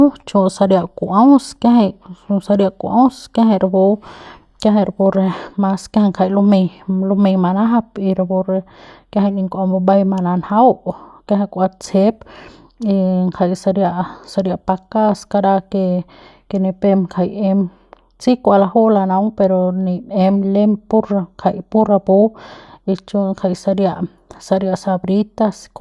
mut chu' saria ku'uaus kiajai saria ku'uaus kiajai rapu kiajai rapu re mas kiajai jai lumei lumei manajap y rapu re kiajai ni mbumbai kua mananjau kiajai kua tsjep y ngjai saria saria pakas kara ke ke ni pep ngjai em si kua laju'u lanaung pero ni em lem pur ngjai pur rapu y chu ngjai saria saria sabrita